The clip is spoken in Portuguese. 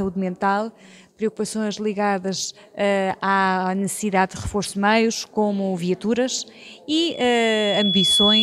saúde mental, preocupações ligadas eh, à necessidade de reforço de meios, como viaturas, e uh, ambições,